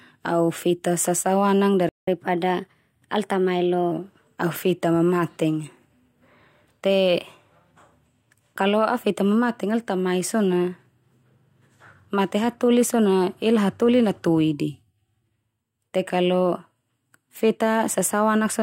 au feta sasaoanang daripada al ta mai lo au feta mamateng a. Te kalau au feta mamateng a al ta mai so na, mate hatoli so na ela hatoli natoi de. Te kalau feta sasaoanak so